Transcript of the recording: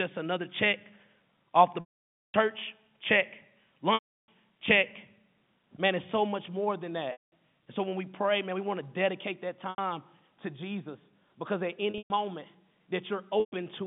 just another check off the Church, check. Lunch, check. Man, it's so much more than that. And so when we pray, man, we want to dedicate that time to Jesus because at any moment that you're open to